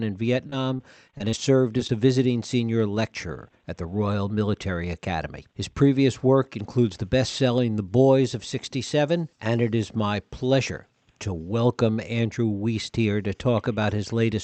and Vietnam and has served as a visiting senior lecturer at the Royal Military Academy. His previous work includes the best selling The Boys of 67, and it is my pleasure to welcome Andrew Wiest here to talk about his latest